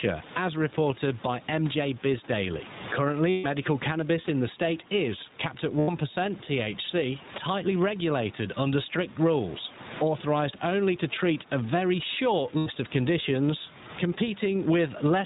as reported by MJ Biz Daily. Currently, medical cannabis in the state is, capped at 1% THC, tightly regulated under strict rules, authorised only to treat a very short list of conditions, competing with less